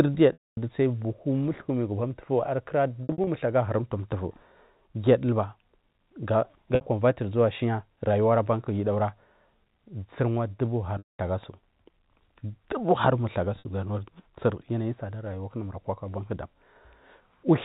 duyu du tsiyu buhu muthukunigapomtufu akura dubu muthu aga haru mtugu mtugu gul adulba ga combaturi zuwa shina rayuwarba yudagura churgwa dubu haru muthuagasu gadubari yanayi rayuwaku abanku